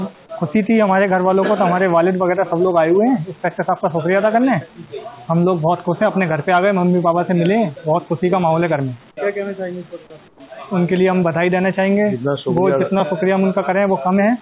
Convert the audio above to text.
खुशी थी हमारे घर वालों को तो हमारे वालिद वगैरह सब लोग आए हुए हैं इंस्पेक्टर साहब का शुक्रिया अदा करने हम लोग बहुत खुश हैं अपने घर पे आ गए मम्मी पापा से मिले बहुत खुशी का माहौल है घर में क्या कहना चाहेंगे उनके लिए हम बधाई देना चाहेंगे वो जितना शुक्रिया हम उनका करें वो कम है